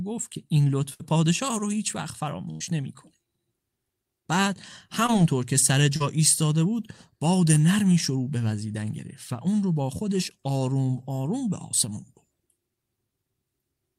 گفت که این لطف پادشاه رو هیچ وقت فراموش نمیکنه. بعد همونطور که سر جا ایستاده بود باد نرمی شروع به وزیدن گرفت و اون رو با خودش آروم آروم به آسمون بود